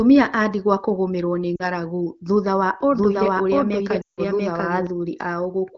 Atumia a ndigwa arĩa maragũmĩrũo nĩ ng’aragu thutha wa ũndũire ũrĩa mekagĩrwo thutha wa athuri ao gũkua